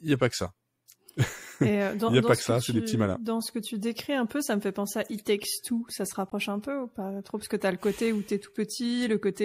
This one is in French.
Il y a pas que ça. Il euh, n'y a pas que ça, c'est des petits malins. Dans ce que tu décris un peu, ça me fait penser à It Takes Two. Ça se rapproche un peu ou pas trop Parce que tu as le côté où tu es tout petit, le côté